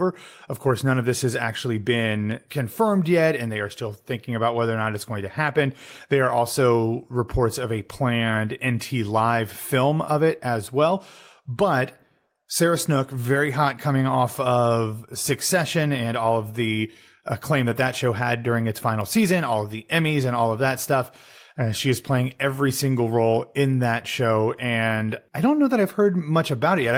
Of course, none of this has actually been confirmed yet, and they are still thinking about whether or not it's going to happen. There are also reports of a planned NT Live film of it as well. But Sarah Snook, very hot coming off of Succession and all of the acclaim that that show had during its final season, all of the Emmys and all of that stuff. Uh, she is playing every single role in that show. And I don't know that I've heard much about it yet.